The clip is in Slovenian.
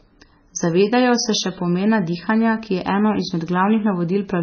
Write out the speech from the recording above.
Zavejo se še pomena dihanja, ki je eno izmed glavnih navodil